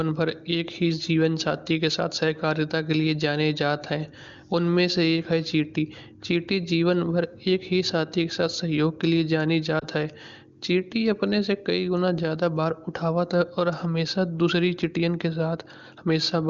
भर एक ही जीवन छत्ती के साथ सहकारिता के लिए जाने जात है। उनमें से एक है चींटी। चींटी जीवन भर एक ही साथी के साथ सहयोग के लिए जानी जाती है। चींटी अपने से कई गुना ज़्यादा भार उठावत है। और हमेशा दूसरी चींटियाँ के साथ हमेशा